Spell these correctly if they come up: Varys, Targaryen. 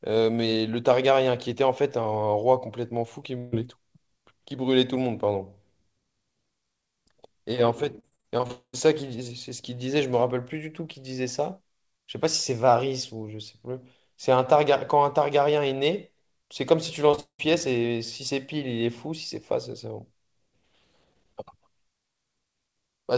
euh, mais le Targaryen, qui était en fait un, un roi complètement fou qui brûlait tout, qui brûlait tout le monde, pardon. Et en fait, et en fait ça qu'il c'est ce qu'il disait, je me rappelle plus du tout qui disait ça. Je sais pas si c'est Varys ou je sais plus. C'est un Targa- quand un Targaryen est né, c'est comme si tu lançais pièce et si c'est pile, il est fou, si c'est face, c'est bon. Bah